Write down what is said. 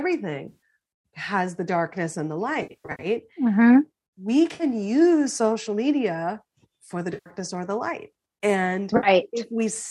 everything has the darkness and the light right mm-hmm. we can use social media for the darkness or the light and right if we see